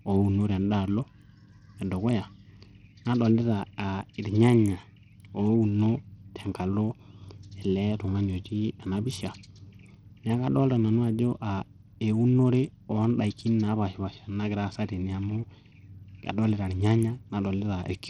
ouno tendalo edukuya nadolta uh irnyanya ouno tendalo edukuya nadolita uh irnyanya ouno tenkalo ele tung'ani otii ena pisha neeku kadolta nanu ajo eunore ondaikin napashipasha nagira aasa tene amu kadolita irnyanya nadolita